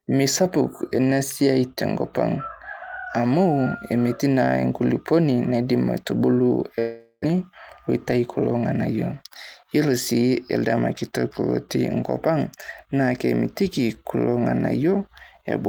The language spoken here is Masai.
Misapuk ena siai tenkop ang' amu metii naa enkuluponi naidim aitubulu oitayu kula ng'anayio. Yiolo sii ildama kitok otii enkop ang' naa kemitiki kulo ng'anayio